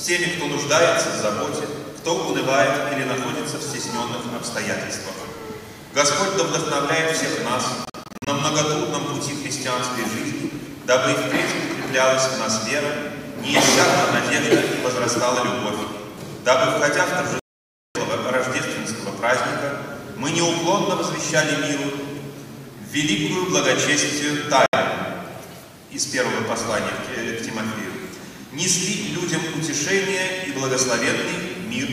теми, кто нуждается в заботе, кто унывает или находится в стесненных обстоятельствах. Господь да вдохновляет всех нас на многотрудном пути христианской жизни, дабы и впредь укреплялась в нас вера, неиссякла надежда и возрастала любовь, дабы, входя в торжество светлого рождественского праздника, мы неуклонно возвещали миру великую благочестие тайну из первого послания э, к Тимофею. Несли людям утешение и благословенный мир